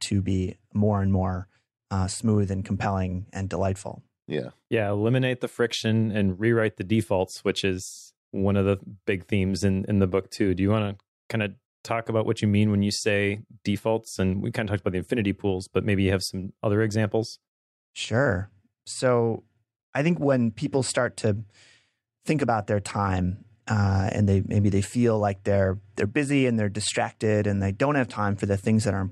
to be more and more uh, smooth and compelling and delightful. Yeah. Yeah. Eliminate the friction and rewrite the defaults, which is one of the big themes in in the book too. Do you want to kind of talk about what you mean when you say defaults? And we kind of talked about the infinity pools, but maybe you have some other examples. Sure. So I think when people start to think about their time uh, and they maybe they feel like they're they're busy and they're distracted and they don't have time for the things that are